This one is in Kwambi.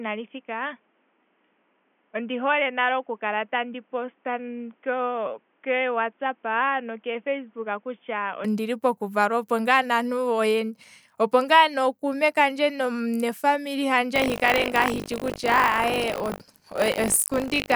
ina li thikaa, ondi hole nale oku kala tandi post kee whatsapp, nokee facebook opo ndi lombwele aantu kutya ondili pokuvalwa, opo ngaa naantu oyendji, opo ngaa nookume kandje nofamily handje hikale ngaa hitshi kutya, esiku ndika